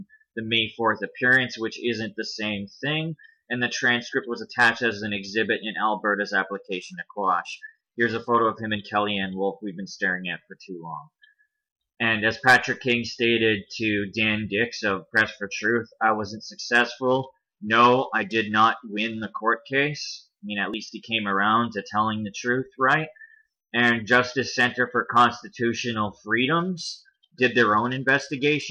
the May 4th appearance, which isn't the same thing, and the transcript was attached as an exhibit in Alberta's application to Quash. Here's a photo of him and Kellyanne Wolf we've been staring at for too long. And as Patrick King stated to Dan Dicks of Press for Truth, I wasn't successful. No, I did not win the court case. I mean, at least he came around to telling the truth, right? And Justice Center for Constitutional Freedoms did their own investigation